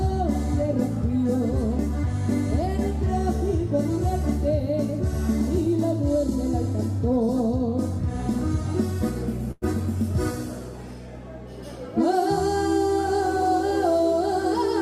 noche de frío.